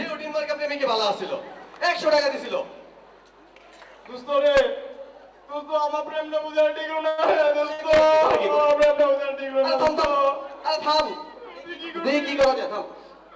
video team মার্কা প্রেমিকে ভালো আসছিল একশো টাকা দিছিল দোস্ত রে থাম